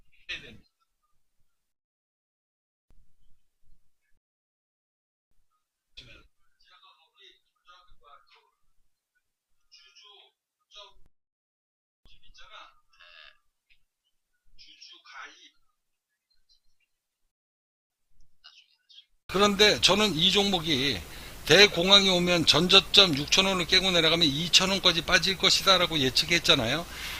해야 됩니다. 그런데 저는 이 종목이 대공황이 오면 전저점 6천원을 깨고 내려가면 2천원까지 빠질 것이다 라고 예측했잖아요